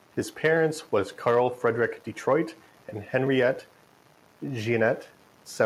His Parents was Carl Friedrich Detroit and Henriette Jeanette